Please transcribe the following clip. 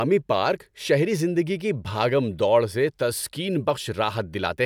park شہری زندگی کی بھاگم دوڑ سے تسکین بخش راحت دلاتے